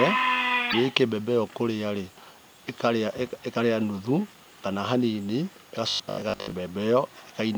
ĩrĩkie mbembe ĩyo kũrĩa rĩ, ĩkarĩa nuthu kana hanini ĩgacoka ĩgate mbembe ĩyo ĩkauna